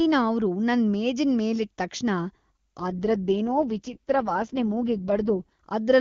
ಅವ್ರು ನನ್ ಮೇಜಿನ್‌ ಮೇಲಿಟ್ಟ್‌ ತಕ್ಷಣ ಅದ್ರದ್ದೇನೋ ವಿಚಿತ್ರ ವಾಸ್ನೆ ಮೂಗಿಗ್‌ ಬಡ್ದು ಅದ್ರಲ್ಲ್